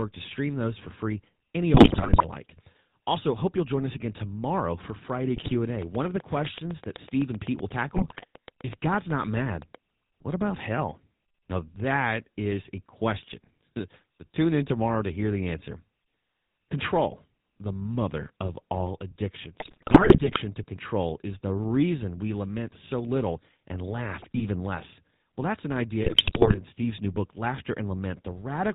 to stream those for free any old time you like. Also, hope you'll join us again tomorrow for Friday Q&A. One of the questions that Steve and Pete will tackle, if God's not mad, what about hell? Now that is a question. So tune in tomorrow to hear the answer. Control the mother of all addictions. Our addiction to control is the reason we lament so little and laugh even less. Well, that's an idea explored in Steve's new book, Laughter and Lament The Radical